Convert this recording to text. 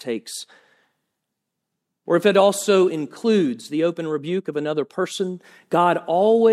takes, or if it also includes the open rebuke of another person, God always